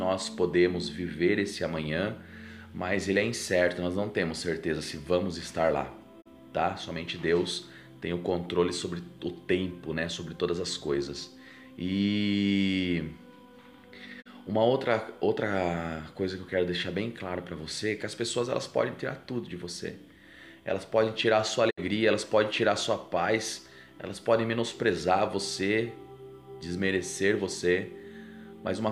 nós podemos viver esse amanhã mas ele é incerto, nós não temos certeza se vamos estar lá, tá? Somente Deus tem o controle sobre o tempo, né, sobre todas as coisas. E uma outra outra coisa que eu quero deixar bem claro para você é que as pessoas elas podem tirar tudo de você. Elas podem tirar a sua alegria, elas podem tirar a sua paz, elas podem menosprezar você, desmerecer você, mas uma